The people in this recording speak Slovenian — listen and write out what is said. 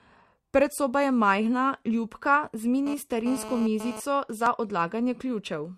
Predsoba je majhna, ljubka, z mini starinsko mizico za odlaganje ključev.